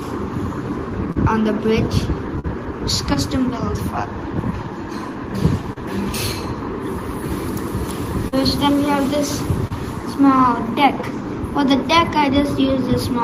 on the bridge it's custom built for Which then we have this small deck. For the deck, I just used a small